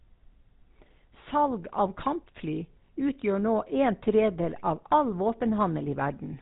Salg av kampfly utgjør nå en tredel av all våpenhandel i verden.